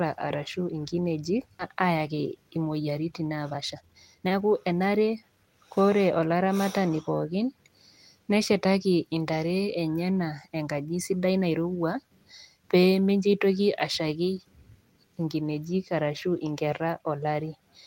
arashu inkinejik ayaki imoyaritin napaasha. Neaku enare Kore olaramatani pookin, neshataki intare enyena enkaji sidai nairouwa pee minjo eitoki ashaiki inkinejik arashu inkera olari